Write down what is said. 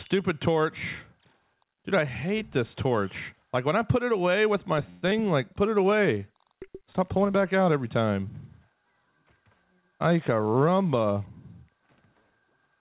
stupid torch. Dude, I hate this torch. Like when I put it away with my thing, like put it away. Stop pulling it back out every time. Ay caramba.